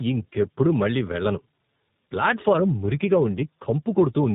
ఇంకెప్పుడూ మళ్ళీ వెళ్ళను. ప్లాట్ఫారం మురికిగా ఉండి, కంపు కొడుతూండింది.